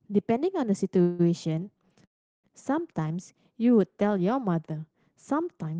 depending on the situation some times you would tell your mother some times